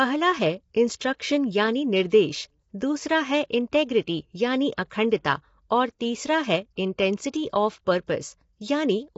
पहला है इंस्ट्रक्शन यानी निर्देश, दूसरा है इंटेग्रिटी यानी अखंडता और तीसरा है इंटेंसिटी ऑफ़ परपज़ यानी